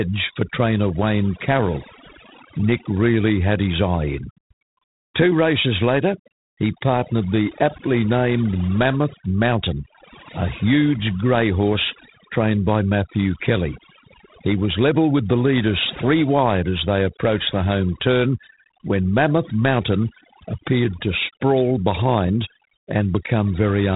for trainer Wayne Carroll. Nick really had his eye in. Two races later, he partnered the aptly named Mammoth Mountain, a huge grey horse trained by Matthew Kelly. He was level with the leaders three wide as they approached the home turn when Mammoth Mountain appeared to sprawl behind and become very